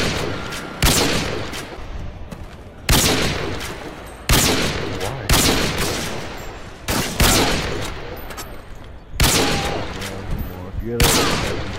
is running.